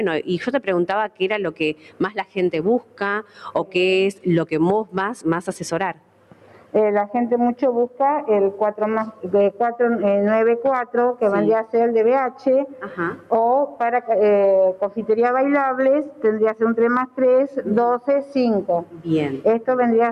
y yo te preguntaba qué era lo que más la gente busca o qué es lo que vos vas más asesorar. Eh, la gente mucho busca el 4 494, eh, que vendría a ser el DBH, o para eh, confitería bailables tendría que ser un 3 más 3, 12, 5. Bien. Esto vendría